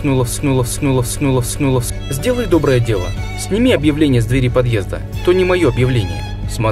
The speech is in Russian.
вслед. сделай доброе дело. Сними объявление с двери подъезда. То не мое объявление».